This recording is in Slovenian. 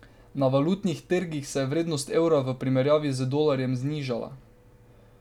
Na valutnih trgih se je vrednost evra v primerjavi z dolarjem znižala.